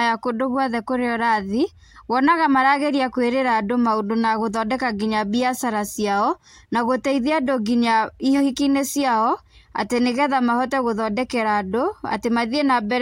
maya kũndũ guothe kũrĩa ũrathi, wonaga marageria kwĩrĩra andũ maũndũ nginya gũthondeka biacara ciao, na gũteithia andũ nginya ihiki-inĩ ciao, atĩ nĩgetha mahote gũthondekera andũ atĩ mathiĩ na mbere